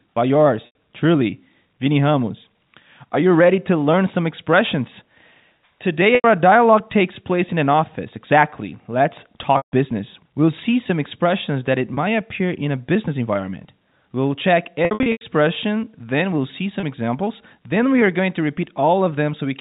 by yours truly, Vini Ramos. Are you ready to learn some expressions? Today, our dialogue takes place in an office. Exactly. Let's talk business. We'll see some expressions that it might appear in a business environment. We'll check every expression, then we'll see some examples, then we are going to repeat all of them so we